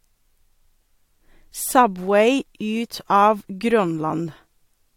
Subway ut av Grønland!